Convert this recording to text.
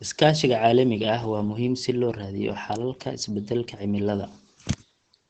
Iskaashiga caalamiga ah waa muhiim si loo raadiyo xalalka isbeddelka cimilada.